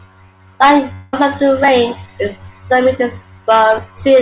Like most of the range, its summit is above